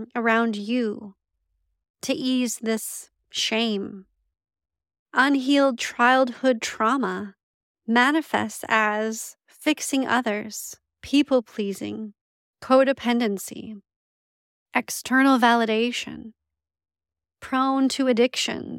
around you, to ease this shame unhealed childhood trauma manifests as fixing others, people pleasing, codependency, external validation, prone to addictions,